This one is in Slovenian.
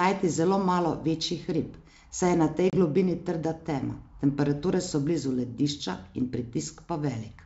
najti zelo malo večjih rib, saj je na tej globini trda tema, temperature so blizu ledišča in pritisk pa velik.